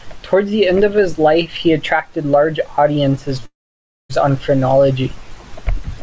Towards the end of his life he attracted large audiences by on phrenology.